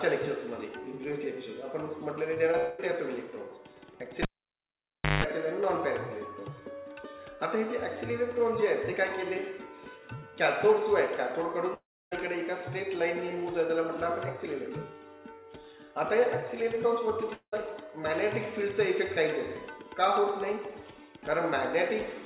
लेक्चर्समध्ये previous lectures आपण म्हटलेले देर टाईप्स ऑफ इलेक्ट्रॉन्स ॲक्सिल ॲक्सिल आणि नॉन पॅराक्सिल इलेक्ट्रॉन्स आता हे जे ॲक्सिल इलेक्ट्रॉन जे आहेत ते काय केले कॅथोड जो आहे कॅथोडकडून टीकडे एका स्ट्रेट लाईनने मूव्ह झाला त्याला म्हटलं आपण ॲक्सिल इलेक्ट्रॉन्स आता या इलेक्ट्रॉन्स वरती मॅग्नेटिक फील्डचा इफेक्ट काहीच होत का होत नाही कारण मॅग्नेटिक